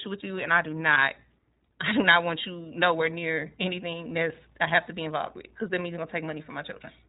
issue with you and I do not I do not want you nowhere near anything that's I have to be involved with because that means you're gonna take money from my children.